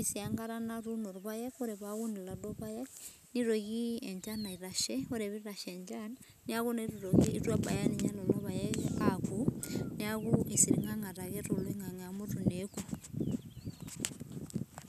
si enkata natuuno irpaek, ore paun iladuo paek nitoki enchan aitashe, ore pitashe enchan, neeku naa itu toki itu ebaya ninye nenopaek aku, neeku isirng'ang'ate ake toloing'ang'e amu itu neku.